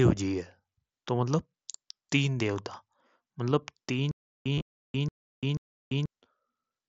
शिवजी है तो मतलब तीन देवता। मतलब तीन